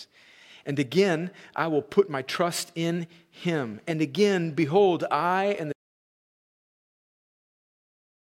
And again, I will put my trust in him. And again, behold, I and the